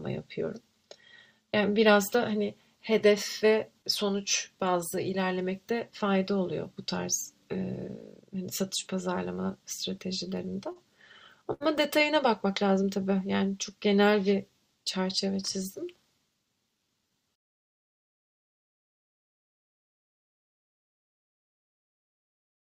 yapıyorum. Yani biraz da hani hedef ve sonuç bazlı ilerlemekte fayda oluyor bu tarz e, hani satış pazarlama stratejilerinde. Ama detayına bakmak lazım tabii. Yani çok genel bir çerçeve çizdim.